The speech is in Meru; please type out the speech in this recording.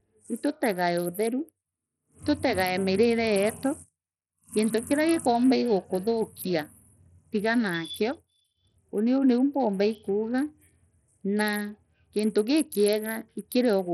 itutegaa utheru iitutegaa mirino yetu gintu kiria gikoomba ii gu kuthukia tiganaakia uuni uu niu mpamba iikuuga naa gintu gikiega ikiria